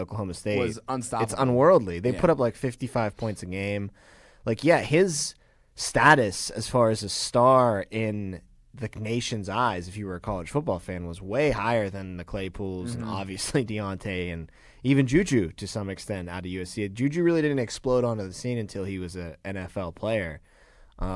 Oklahoma State was unstoppable. It's unworldly. They yeah. put up like 55 points a game. Like, yeah, his status as far as a star in the nation's eyes, if you were a college football fan, was way higher than the Claypools mm-hmm. and obviously Diontae and even Juju to some extent out of USC. Juju really didn't explode onto the scene until he was an NFL player.